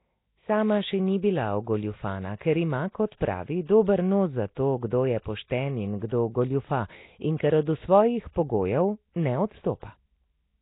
Sama še ni bila ogoljufana, ker ima, kot pravi, dober nos za to, kdo je pošten in kdo goljufa, in ker od svojih pogojev ne odstopa.